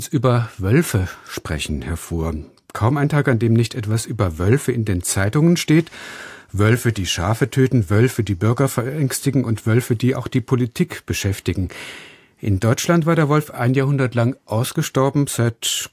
über Wölfe sprechen, Herr Fuhr. Kaum ein Tag, an dem nicht etwas über Wölfe in den Zeitungen steht. Wölfe, die Schafe töten, Wölfe, die Bürger verängstigen und Wölfe, die auch die Politik beschäftigen. In Deutschland war der Wolf ein Jahrhundert lang ausgestorben. Seit